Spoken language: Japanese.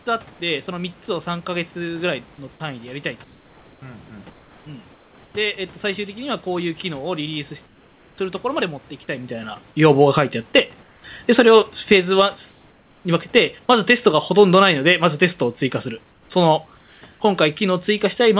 つあって、その3つを3ヶ月ぐらいの単位でやりたいと。うんうん。うん。で、えっと、最終的にはこういう機能をリリースし、するところまで持っていきたいみたいな要望が書いてあって、で、それをフェーズ1に分けて、まずテストがほとんどないので、まずテストを追加する。その、今回機能追加したい